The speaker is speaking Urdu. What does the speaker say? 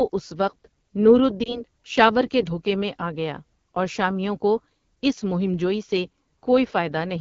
اس وقت نور الدین شاور کے دھوکے میں آگیا اور شامیوں کو اس مہم جوئی سے کوئی فائدہ نہیں